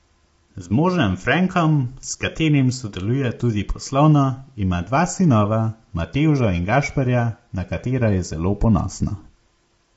Z možem Frenkom, s katerim sodeluje tudi poslovno, ima dva sinova, Matevža in Gašperja, na katera je zelo ponosna.